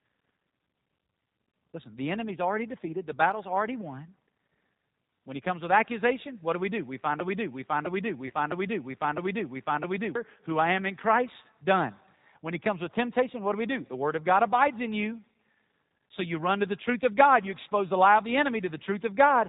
Listen, the enemy's already defeated, the battle's already won. When he comes with accusation, what do we do? We find Who I am in Christ, done. When he comes with temptation, what do we do? The word of God abides in you. So you run to the truth of God. You expose the lie of the enemy to the truth of God.